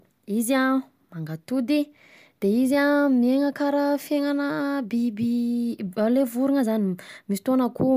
izy an mangatody, de izy miaina karaha fiainana biby, le vorona zany, misy fotoana akoho